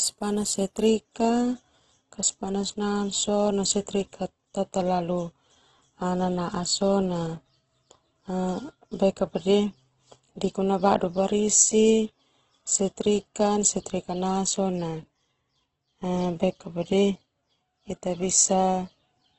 kaspanas setrika basa sona setrika